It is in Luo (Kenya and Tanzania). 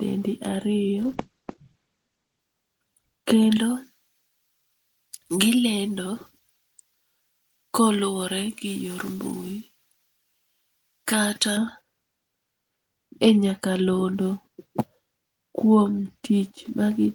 nyidendi ariyo, kendo gilendo koluore gi yo mbui, kata e nyakalondo kuom tich